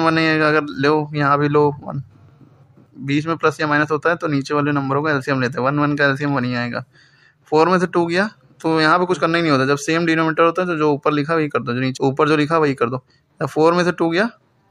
one नहीं है अगर लो यहाँ भी लो वन बीच में प्लस या माइनस होता है तो नीचे वाले नंबरों का एलसीएम लेते हैं वन वन का एलसीएम वन ही आएगा फोर में से टू गया तो यहाँ पे कुछ करना ही नहीं होता जब सेम डिनोमीटर होता है तो जो ऊपर लिखा वही कर दो जो नीचे तो ऊपर जो लिखा वही कर दो या फोर में से टू गया